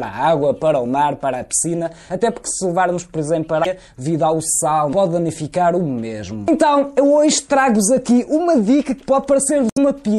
a água, para o mar, para a piscina, até porque se levarmos, por exemplo, para devido ao sal, pode danificar o mesmo. Então, eu hoje trago-vos aqui uma dica que pode parecer-vos uma